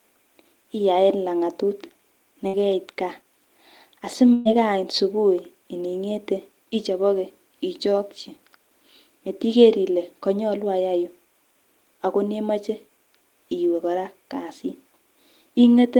iyai en lang'atut nekeitgaa asimakain subui ining'ete ichoboke ichokyi matiker ile konyolu ayai ni ako nemoche iwe kora kasit ing'ete